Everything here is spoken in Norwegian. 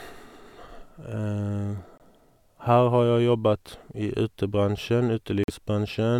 Her har jeg jobbet i utebransjen utelivsbransjen.